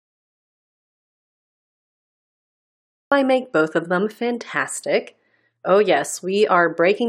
heck I make both of them fantastic. Oh, yes, we are breaking